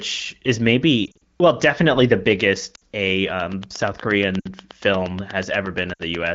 which is maybe well, definitely the biggest a um, South Korean film has ever been in the U.S.